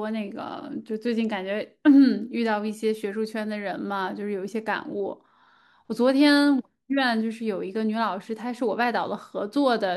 那个，就最近感觉 遇到一些学术圈的人嘛，就是有一些感悟。我昨天我院就是有一个女老师，她是我外导的合作的，